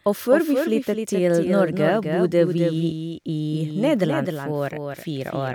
Og før vi flyttet til Norge, bodde vi i Nederland for fire